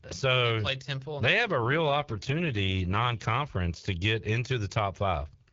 So they, they have a real opportunity non conference to get into the top five.